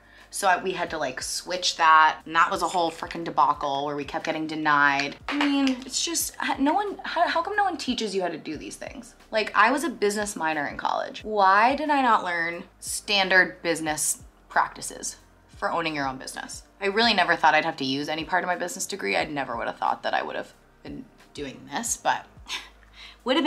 So I, we had to like switch that. And that was a whole freaking debacle where we kept getting denied. I mean, it's just, no one, how, how come no one teaches you how to do these things? Like I was a business minor in college. Why did I not learn standard business practices for owning your own business? I really never thought I'd have to use any part of my business degree. I never would have thought that I would have been doing this, but would have